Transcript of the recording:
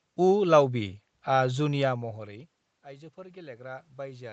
(वू-लावबी) आ जुनिया महरै आयजोफोर गेलेग्रा बायजोआरि